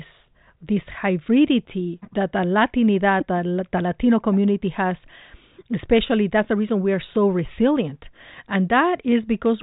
this hybridity that the Latinidad, the, the Latino community has, especially that's the reason we are so resilient. And that is because